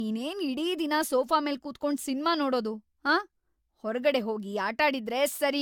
ನೀನೇನ್ ಇಡೀ ದಿನ ಸೋಫಾ ಮೇಲ್ ಕೂತ್ಕೊಂಡ್ ಸಿನ್ಮಾ ನೋಡೋದು, ಆಂ? ಹೊರ್ಗಡೆ ಹೋಗಿ ಆಟಾಡಿದ್ರೇ ಸರಿ